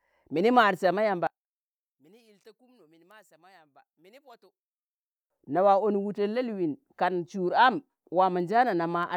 mini maad sama yamba. mini il ta kumno min maad sama yamba mini potu, na wa onuk wuten la'liin kan suur am, waamonjaana nam waa